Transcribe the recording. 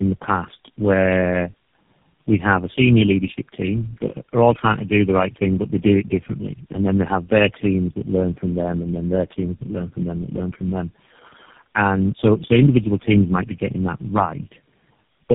in the past where we have a senior leadership team that are all trying to do the right thing, but they do it differently, and then they have their teams that learn from them, and then their teams that learn from them that learn from them, and so so individual teams might be getting that right, but